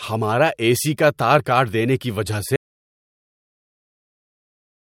ہمارا A C کا تار کاٹ دینے کی وجہ سے